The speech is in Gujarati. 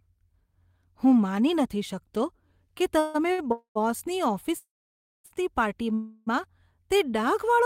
હું માની નથી થતો કે તમે બોસની ઓફિસની પાર્ટીમાં તે ડાઘવાળો